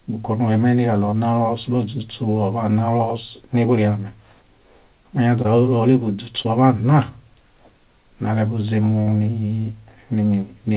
bukomuġuemeini náźuśu oḃanaloos niḃuriame, máñaźaoleḃuźuśu oḃanna, neleḃuzim nimomi